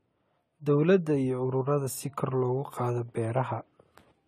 Dawladda iyo ururada si kor loogu qaado beeraha